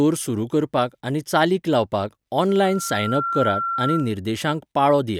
Store सुरू करपाक आनी चालीक लावपाक ऑनलायन सायन अप करात आनी निर्देशांक पाळो दियात.